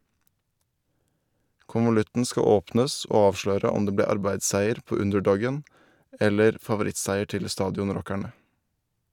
Konvolutten skal åpnes, og avsløre om det ble arbeidsseier på underdogen, eller favorittseier til stadionrockerne.